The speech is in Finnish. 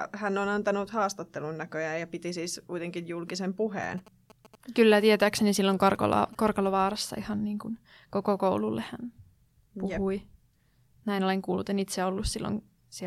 hän on antanut haastattelun näköjään ja piti siis kuitenkin julkisen puheen. Kyllä, tietääkseni silloin Karkola, Karkalovaarassa ihan niin kuin koko koululle hän puhui. Jep. Näin olen kuullut, en itse ollut silloin siellä